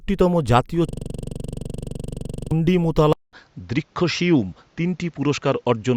পঁয়ষট্টিতম জাতীয় তোন্ডীমুতালাম দ্রীক্ষশিয়ুম তিনটি পুরস্কার অর্জন